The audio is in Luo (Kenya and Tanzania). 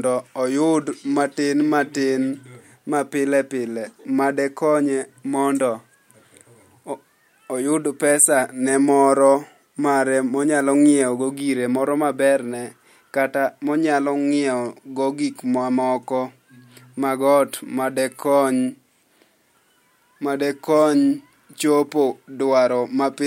oyud matin matin mapile pile, madekonye mondo oyud pesane moro mare monyalo ng'iewogo gire moro maberne kata monyalo ng'iewogo gik mamoko mag ot, madekony, chopo dwaro mapile